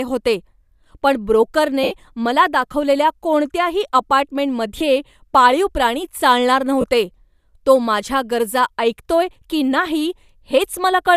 होते. पण ब्रोकरने मला दाखवलेल्या कोणत्याही अपार्टमेंटमध्ये पाळीव प्राणी चालणार नव्हते. तो माझ्या गरजा ऐकतोय की नाही हेच मला